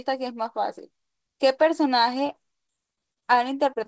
esta que es más fácil. ¿Qué personaje han interpretado